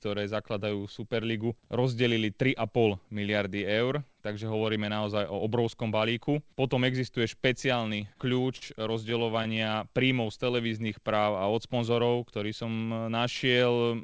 ktoré zakladajú Superligu, rozdelili 3,5 miliardy eur takže hovoríme naozaj o obrovskom balíku. Potom existuje špeciálny kľúč rozdeľovania príjmov z televíznych práv a od sponzorov, ktorý som e, našiel.